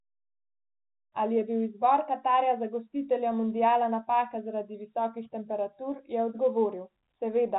Na vprašanje, ali je bil izbor Katarja za gostitelja mundiala napaka zaradi visokih temperatur, je odgovoril: 'Seveda.